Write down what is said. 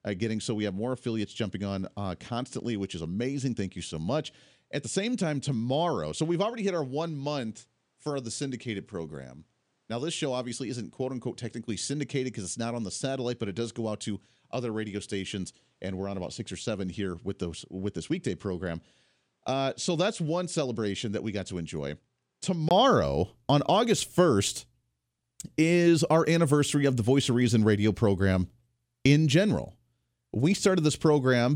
uh, getting. So we have more affiliates jumping on uh, constantly, which is amazing. Thank you so much. At the same time, tomorrow, so we've already hit our one month for the syndicated program. Now, this show obviously isn't quote unquote technically syndicated because it's not on the satellite, but it does go out to other radio stations, and we're on about six or seven here with those with this weekday program. Uh, so that's one celebration that we got to enjoy. Tomorrow, on August first, is our anniversary of the Voice of Reason radio program in general. We started this program